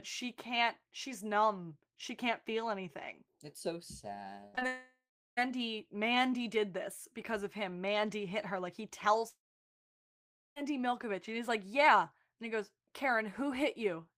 she can't, she's numb. She can't feel anything. It's so sad. And then Mandy, Mandy did this because of him. Mandy hit her. Like he tells Mandy Milkovich. And he's like, yeah. And he goes, Karen, who hit you?